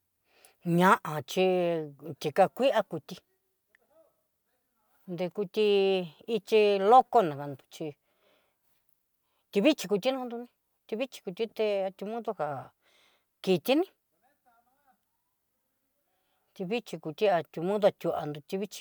Ña'a chí ti xhika kuii tí nrekuti ichi loco navantuchí, ti vichii kutinrion'nró ti vichii kutiuté ati'ó mundo já kiti ni'i, vichi kuti'á yú mundó tuandó xhivichí,